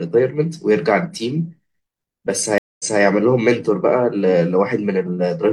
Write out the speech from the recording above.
الريتايرمنت ويرجع التيم بس هيعمل لهم منتور بقى ل- لواحد من الدرايفرز